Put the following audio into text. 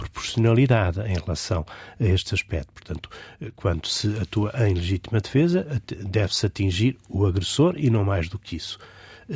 proporcionalidade em relação a este aspecto. Portanto, eh, quando se atua em legítima defesa, deve-se atingir o agressor e não mais do que isso. Uh,